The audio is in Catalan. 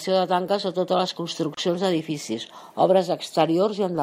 de tanques a totes les construccions d'edificis, obres exteriors i